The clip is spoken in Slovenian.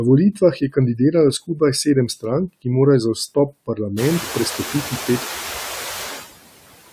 volitvah je kandidiralo skupaj sedem strank, ki morajo za vstop v parlament prestopiti petodstotni volilni prag.